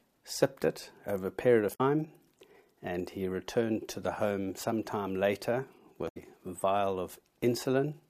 sipped it over a period of time. And he returned to the home sometime later vial of insulin